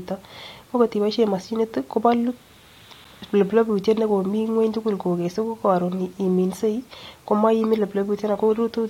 ko kokiboishen moshinit kobolu ploplobutyet nekomii ngweny tukul kokesu ko korun iminsei komoimi loploputyonon rutu